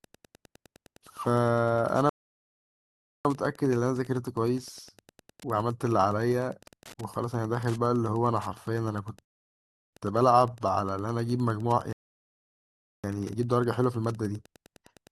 فأنا متأكد إن أنا ذاكرت كويس وعملت اللي عليا وخلاص أنا داخل بقى اللي هو أنا حرفيا أنا كنت بلعب على إن أنا أجيب مجموع يعني أجيب درجة حلوة في المادة دي